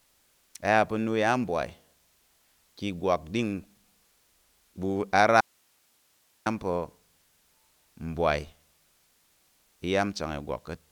a yà pa̱ nna u yà mbwai kang ìgwak din ɓu a ra nyam pa̱ mbwai i yap nchang ìgwak ka̱t.